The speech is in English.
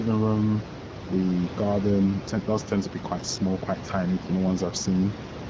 living room, the garden t- does tend to be quite small, quite tiny from the ones I've seen.